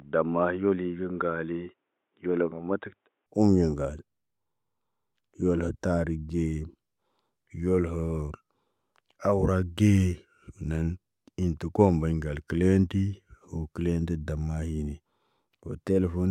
damma yole kə ŋgali, yolog matak umyon ŋgal, yulot tari ɟe yolho awrag ge. Naan, in tə ko mbaɲ galək kileenti, wo kileenti dama hini, wo telefon,